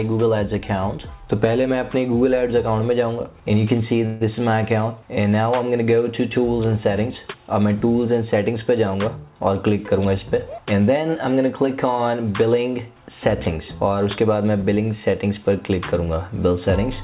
google ads account so pehle main apne google ads account mein jaunga and you can see this is my account and now i'm gonna go to tools and settings i'm tools and settings pe jaunga aur click karunga is and then i'm gonna click on billing settings aur uske baad main billing settings per click karunga bill settings